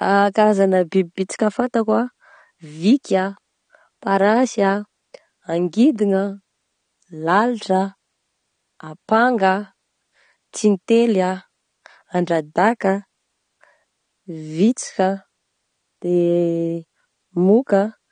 Karazagna biby bitika fantako ah: vinky ah, parasy ah, angidigna, lalitra, apanga, tintely ah, andradaka ah, visika de moka,